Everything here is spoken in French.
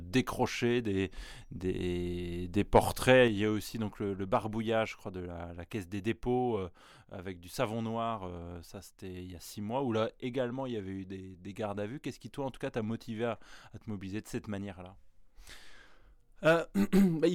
décrocher des, des, portraits Il y a aussi donc le, barbouillage, je crois, de la, caisse des dépôts euh, avec du savon noir, euh, ça c'était il y a six mois, où là également il y avait eu des, gardes à vue. Qu'est-ce qui, toi, en tout cas, t'a motivé à te mobiliser de cette manière-là euh, bah, il